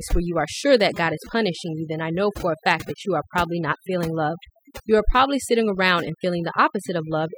where you are sure that God is punishing you, then I know for a fact that you are probably not feeling loved. You are probably sitting around and feeling the opposite of loved,